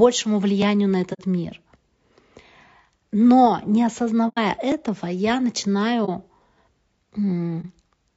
большему влиянию на этот мир. Но не осознавая этого, я начинаю